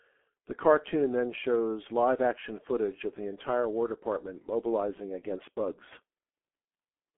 The cartoon then shows live-action footage of the entire War Department mobilizing against Bugs.